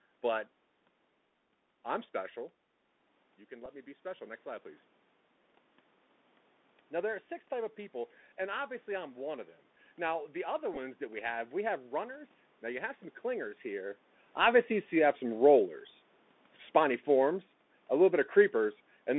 but I'm special. You can let me be special. Next slide, please. Now there are six type of people, and obviously I'm one of them. Now the other ones that we have, we have runners. Now you have some clingers here. Obviously, so you have some rollers, some spiny forms, a little bit of creepers, and